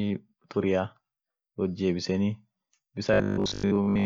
baretokiit wotjeebiseni dishwosha suunt